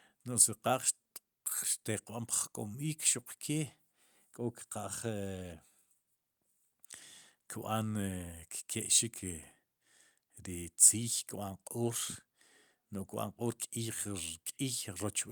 no'j si qaaj xtiq b'an pjk'om iik xuq ke k'o kqaaj e kb'aan kke'xik ri tziiy kb'an q'oor noj kb'aan q'oor k'iy rechb'al